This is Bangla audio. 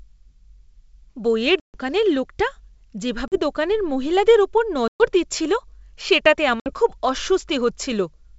বইয়ের দোকানের লোকটা যেভাবে দোকানের মহিলাদের ওপর নজর দিচ্ছিল, সেটাতে আমার খুব অস্বস্তি হচ্ছিল।